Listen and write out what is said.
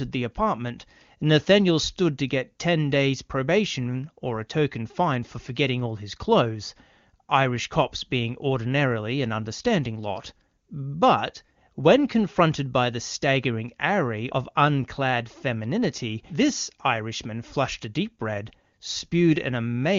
the apartment, Nathaniel stood to get 10 days probation or a token fine for forgetting all his clothes, Irish cops being ordinarily an understanding lot. But when confronted by the staggering array of unclad femininity, this Irishman flushed a deep red, spewed an amazed